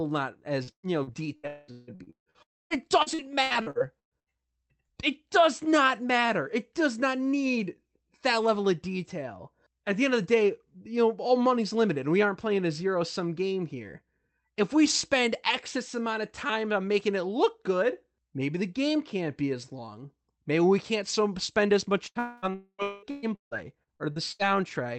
not as you know detailed it could be, it doesn't matter it does not matter. It does not need that level of detail. At the end of the day, you know, all money's limited and we aren't playing a zero sum game here. If we spend excess amount of time on making it look good, maybe the game can't be as long. Maybe we can't so spend as much time on, know, gameplay or the soundtrack